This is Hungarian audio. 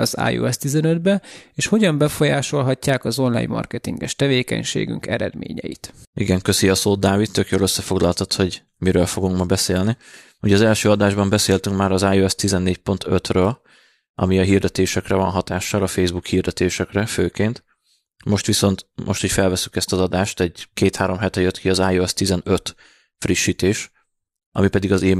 az iOS 15-be, és hogyan befolyásolhatják az online marketinges tevékenységünk eredményeit. Igen, köszi a szót, Dávid, tök jól összefoglaltad, hogy miről fogunk ma beszélni. Ugye az első adásban beszéltünk már az iOS 14.5-ről, ami a hirdetésekre van hatással, a Facebook hirdetésekre főként. Most viszont, most így felveszük ezt az adást, egy két-három hete jött ki az iOS 15 frissítés, ami pedig az e-mail